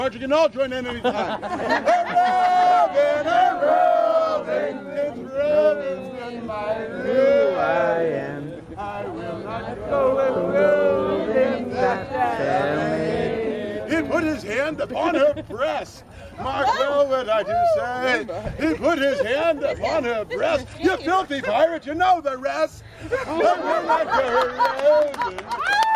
part. You can all join in anytime. a roving, a roving, it's roving in my blue eyes. upon her breast. Mark oh! well what I do say. He put his hand upon her breast. You filthy pirate, you know the rest. I will not